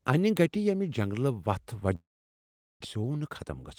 انہِ گَٹہِ ییٚمہِ جنگلہٕ وتھ وجہ باسیوٚو نہٕ ختم گژھن